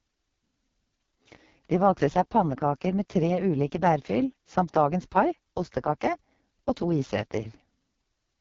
De valgte seg pannekaker med tre ulike bærfyll, samt dagens pai (ostekake) og to isretter.